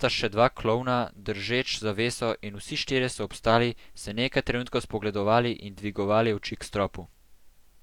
sta še dva klovna, držeč zaveso, in vsi štirje so obstali, se nekaj trenutkov spogledovali in dvigovali oči k stropu.